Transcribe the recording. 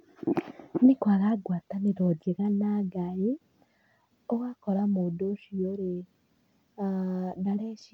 Nĩ kwaga ngwatanĩro njega na Ngai, ũgakora mũndũ ũcio rĩ, ndareciria